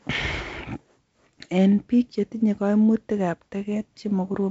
Eng' biik chetinye kaimutikab teget chemakoromen